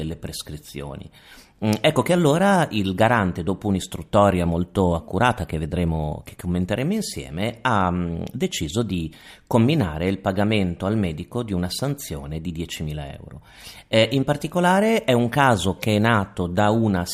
delle prescrizioni. Mm, ecco che allora il garante, dopo un'istruttoria molto accurata che vedremo, che commenteremo insieme, ha mm, deciso di combinare il pagamento al medico di una sanzione di 10.000 euro. Eh, in particolare è un caso che è nato da una